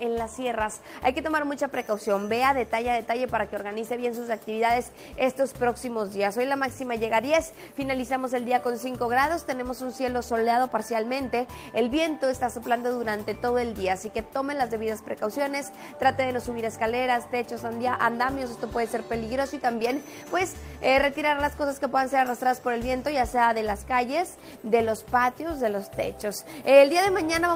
en las sierras. Hay que tomar mucha precaución. Vea detalle a detalle para que organice bien sus actividades estos próximos días. Hoy la máxima llega a 10, finalizamos el día con 5 grados, tenemos un cielo soleado parcialmente, el viento está soplando durante todo el día, así que tomen tome las debidas precauciones, trate de no subir escaleras, techos, andamios, esto puede ser peligroso y también pues eh, retirar las cosas que puedan ser arrastradas por el viento, ya sea de las calles, de los patios, de los techos. El día de mañana